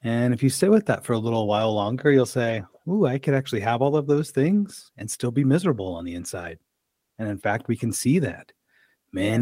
And if you sit with that for a little while longer, you'll say, Ooh, I could actually have all of those things and still be miserable on the inside. And in fact, we can see that many,